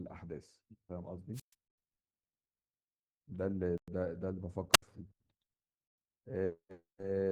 الأحداث فاهم قصدي؟ ده اللي ده ده اللي بفكر فيه آه، آه،